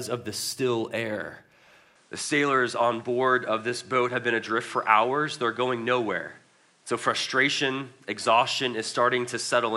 of the still air. The sailors on board of this boat have been adrift for hours. They're going nowhere. So, frustration, exhaustion is starting to settle